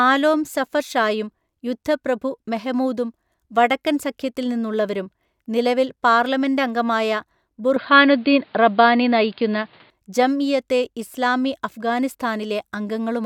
മാലോം സഫർ ഷായും യുദ്ധപ്രഭു മെഹമൂദും വടക്കൻ സഖ്യത്തിൽ നിന്നുള്ളവരും നിലവിൽ പാർലമെന്റ് അംഗമായ ബുർഹാനുദ്ദീൻ റബ്ബാനി നയിക്കുന്ന ജംഇയത്തെ ഇസ്ലാമി അഫ്ഗാനിസ്ഥാനിലെ അംഗങ്ങളുമാണ്.